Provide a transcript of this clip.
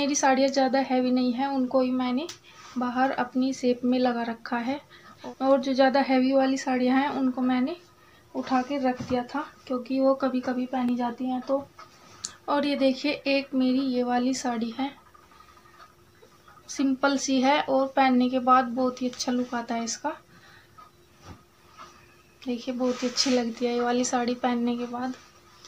मेरी साड़ियाँ ज़्यादा हैवी नहीं है उनको ही मैंने बाहर अपनी सेप में लगा रखा है और जो ज़्यादा हैवी वाली साड़ियाँ हैं उनको मैंने उठा के रख दिया था क्योंकि वो कभी कभी पहनी जाती हैं तो और ये देखिए एक मेरी ये वाली साड़ी है सिंपल सी है और पहनने के बाद बहुत ही अच्छा लुक आता है इसका देखिए बहुत ही अच्छी लगती है ये वाली साड़ी पहनने के बाद